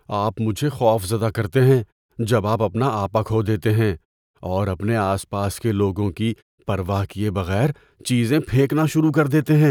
آپ مجھے خوفزدہ کرتے ہیں جب آپ اپنا آپا کھو دیتے ہیں اور اپنے آس پاس کے لوگوں کی پرواہ کیے بغیر چیزیں پھینکنا شروع کر دیتے ہیں۔